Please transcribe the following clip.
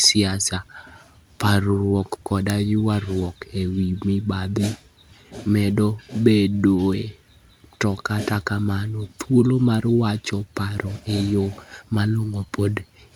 siasa, parruok koda ywaruok e wi mibadhi medo bedoe, to kata kamano, thuolo mar wacho paro e yo malong'o pod